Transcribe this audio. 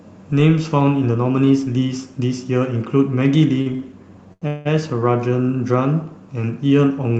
names found in the nominees list this year include Maggie Lim S Rajendran and Ian Ong